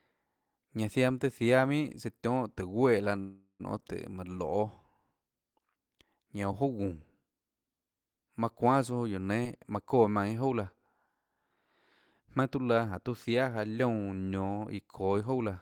ñanã ziaã mønâ tùhå ziáhâ minhà tsøã tionhâ tùhå gueè laã nonê tùhå manã loê ñanã oå jouà guúnå manã çuánâ tsouã guióå nénâ manã çóã maùnã iâ jouà laã jmaønâ tiuã laã jáhå tiuã jiáâ jaå liónã nionå iã ðoå iâ jouà laã